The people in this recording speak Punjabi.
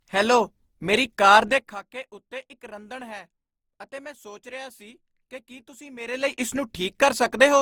ਹੈਲੋ! ਮੇਰੀ ਕਾਰ ਦੇ ਖਾਕੇ ਉੱਤੇ ਇੱਕ ਰੰਦਣ ਹੈ, ਅਤੇ ਮੈਂ ਸੋਚ ਰਿਹਾ ਸੀ ਕਿ ਕੀ ਤੁਸੀਂ ਮੇਰੇ ਲਈ ਇਸ ਨੂੰ ਠੀਕ ਕਰ ਸਕਦੇ ਹੋ।